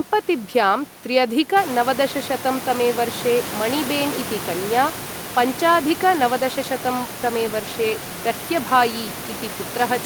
दम्पतिभ्यां त्र्यधिक नवदशशतं तमे वर्षे मणिबेन् इति कन्या, पञ्चाधिक नवदशशतं तमे वर्षे दह्यभायि इति पुत्रः